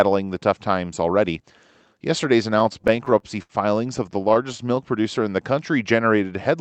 battling the tough times already. Yesterday's announced bankruptcy filings of the largest milk producer in the country generated